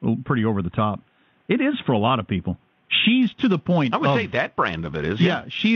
pretty over the top. It is for a lot of people. She's to the point. I would of, say that brand of it is. Yeah, she